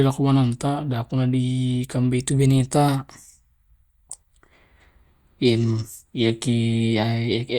lao di ko ananta daku na dikambeitu bineta. Iyen eh iya ki, iya